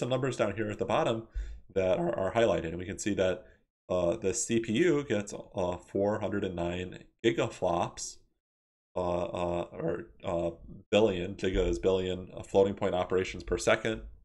some numbers down here at the bottom that are, are highlighted, and we can see that uh, the CPU gets uh, 409 gigaflops uh, uh, or uh, billion. Giga is billion floating point operations per second,